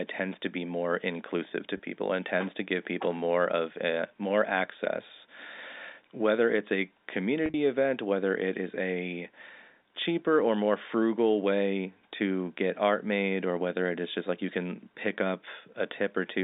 tends to be more inclusive to people and tends to give people more of a, more access. Whether it's a community event, whether it is a cheaper or more frugal way to get art made, or whether it is just like you can pick up a tip or two